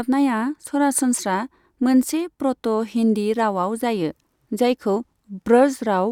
रोजाबनाया सरासनस्रा मोनसे प्र'ट' हिन्दी रावाव जायो, जायखौ ब्रज राव